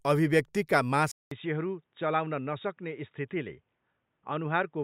अभिव्यक्तिका मांसपेसीहरू चलाउन नसक्ने स्थितिले अनुहारको